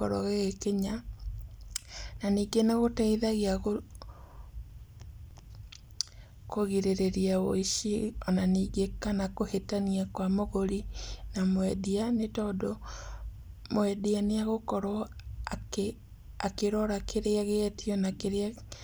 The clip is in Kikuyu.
gĩgĩkinya na ningĩ nĩgũteithagia kũgirĩrĩa wĩici ona ningĩ kana kũhĩtania kwa mũgũri na mwendia nĩ tondũ mwendia nĩ agũkorwo akĩrora kĩrĩa gĩetio na kĩrĩa